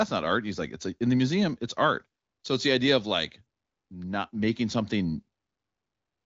that's not art. And he's like, it's a, in the museum, it's art. So it's the idea of like not making something